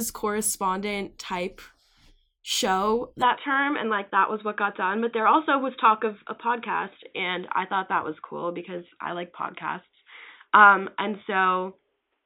correspondent type show that term and like that was what got done but there also was talk of a podcast and i thought that was cool because i like podcasts um, and so